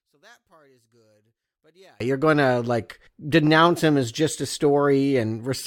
so that part is good. But yeah, you're going to like denounce him as just a story and recite